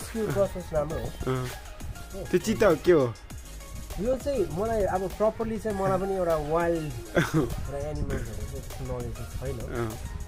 rescue process राम्रो हो त्यो चित्त हो के हो यो चाहिँ मलाई अब प्रपरली चाहिँ मलाई पनि एउटा वाइल्ड एउटा एनिमल्सहरू नलेज छैन तर